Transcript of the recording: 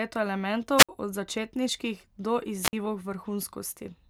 paleto elementov, od začetniških do izzivov vrhunskosti.